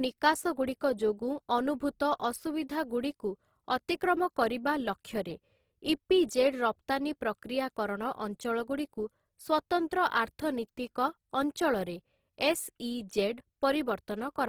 ନିକାଶଗୁଡ଼ିକ ଯୋଗୁଁ ଅନୁଭୁତ ଅସୁବିଧାଗୁଡ଼ିକୁ ଅତିକ୍ରମ କରିବା ଲକ୍ଷ୍ୟରେ ଇପିଜେଡ୍ ରପ୍ତାନି ପ୍ରକ୍ରିୟାକରଣ ଅଞ୍ଚଳଗୁଡ଼ିକୁ ସ୍ଵତନ୍ତ୍ର ଆର୍ଥନୀତିକ ଅଞ୍ଚଳରେ ଏସ୍ଇଜେଡ୍ ପରିବର୍ତ୍ତନ